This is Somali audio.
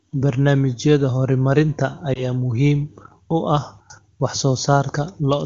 Barnaamijyada horumarinta ayaa muhiim u ah wax soo saarka lo'da.